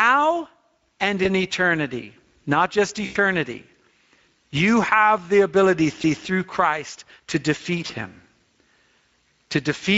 Now and in eternity, not just eternity. You have the ability through Christ to defeat him, to defeat